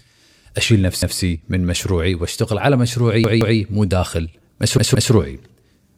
اشيل نفسي من مشروعي واشتغل على مشروعي مو داخل مشروعي.